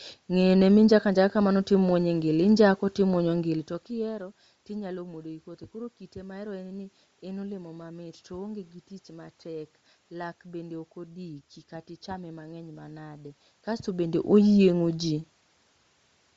,ng'eye no ema injako anjaka kamano injako to imuonyo ngili, to kihero tinyalo muode gi kothe kamano, koro kite ma ahero en ni en olemo mamit to oonge gi tich matek lak bende ok odiki kata ichame mang'eny manade, kasto bende oyiengo ji.